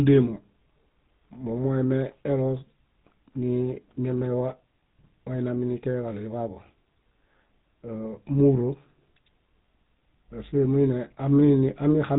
momuemeeloos nii miamewa wainamikiaġeġaɭo iḃaaḃu, áa- múuro paske muine amiini amixamiḃay